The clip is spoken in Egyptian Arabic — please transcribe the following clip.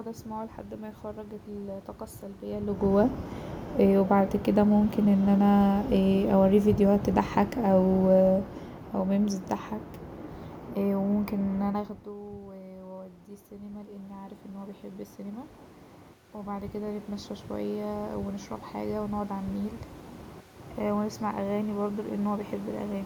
اسمعه لحد ما يخرج الطاقة السلبية اللي جواه وبعد كده ممكن ان انا اوريه فيديوهات تضحك أو مميز تضحك وممكن ان انا اخده ووديه السينما لأني عارف ان هو بيحب السينما وبعد كده نتمشى شوية ونشرب حاجة ونقعد على النيل ونسمع أغاني بردو لأن هو بيحب الأغاني.